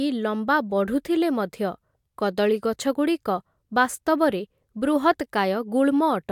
ଲମ୍ବା ବଢ଼ୁଥିଲେ ମଧ୍ୟ କଦଳୀଗଛଗୁଡ଼ିକ ବାସ୍ତବରେ ବୃହତ୍‌କାୟ ଗୁଳ୍ମ